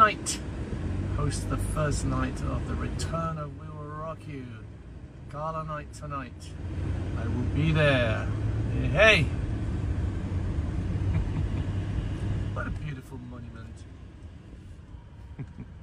hosts the first night of the return of We Will Rock You, gala night tonight. I will be there. Hey! what a beautiful monument.